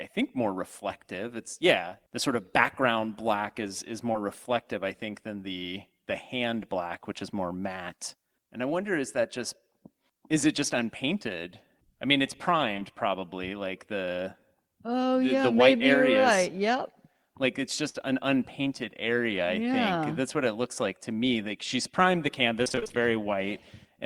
think more reflective. It's yeah, the sort of background black is is more reflective I think than the the hand black which is more matte. And I wonder is that just is it just unpainted? I mean, it's primed probably like the Oh the, yeah, the white maybe areas. You're right. Yep like it's just an unpainted area i yeah. think that's what it looks like to me like she's primed the canvas so it's very white